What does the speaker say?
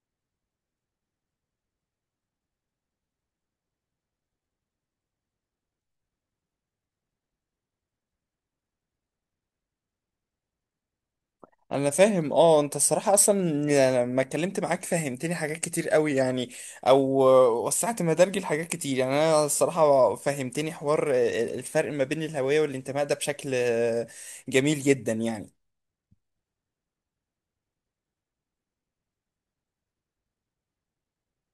انا فاهم اه انت الصراحه اصلا يعني لما اتكلمت معاك فهمتني حاجات كتير قوي يعني او وسعت مدارجي لحاجات كتير يعني انا الصراحه فهمتني حوار الفرق ما بين الهويه والانتماء ده بشكل جميل جدا يعني